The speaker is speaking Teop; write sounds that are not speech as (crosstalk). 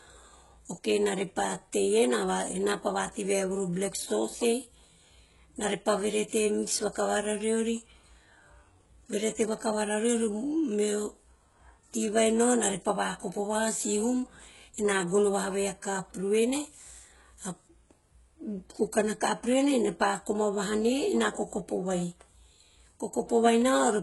okay ena repa tei ena va (unintelligible) enapa va tei vae vuvu o black sauce ei, ena repa vavete mix vakavava viori, vevete vakavara riori, meo (unintelligible) tei vai nao na repa vakopa vaha sihum ena gono vaha a cup ruene, kukau a cup ruene ne pa koma vaha ne, ena kokopo vai, kokopo vai na ovepa